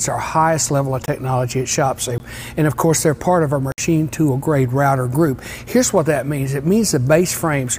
our highest level of technology at ShopSabre. And of course, they're part of our machine tool grade router group. Here's what that means. It means the base frames